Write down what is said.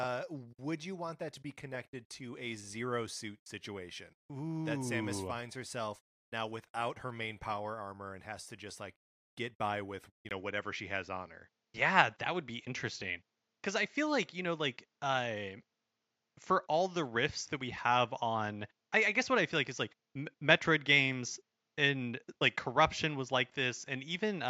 uh, Would you want that to be connected to a zero suit situation Ooh. that Samus finds herself now without her main power armor and has to just like get by with you know whatever she has on her? Yeah, that would be interesting because I feel like you know like uh, for all the riffs that we have on, I, I guess what I feel like is like M- Metroid games and like corruption was like this, and even